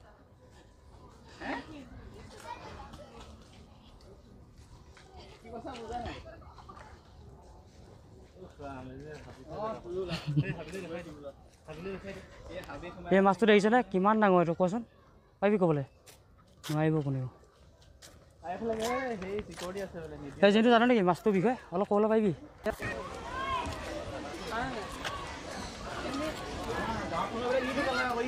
কি এই মাছটো দেখিছেনে কিমান ডাঙৰ এইটো কোৱাচোন পাৰিবি ক'বলৈ নোৱাৰিব কোনেও সেই যোনটো জানো নেকি মাছটোৰ বিষয়ে অলপ ক'বলৈ পাৰিবি